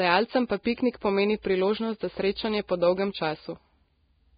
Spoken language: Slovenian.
Prodajalcem pa piknik pomeni priložnost za srečanje po dolgem času.